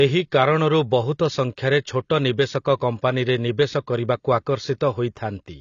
ଏହି କାରଣରୁ ବହୁତ ସଂଖ୍ୟାରେ ଛୋଟ ନିବେଶକ କମ୍ପାନୀରେ ନିବେଶ କରିବାକୁ ଆକର୍ଷିତ ହୋଇଥାନ୍ତି ।